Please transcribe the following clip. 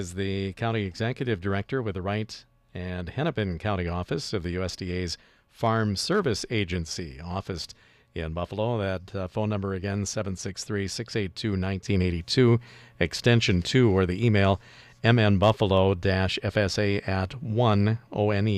the County Executive Director with the Wright and Hennepin County Office of the USDA's Farm Service Agency, office in Buffalo. That uh, phone number again, 763 682 1982, extension 2, or the email mnbuffalo fsa at 1one.usda.gov.